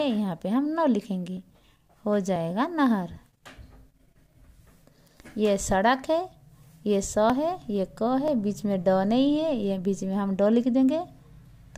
है यहाँ पे हम न लिखेंगे हो जाएगा नहर ये सड़क है ये स है ये क है बीच में ड नहीं है ये बीच में हम ड लिख देंगे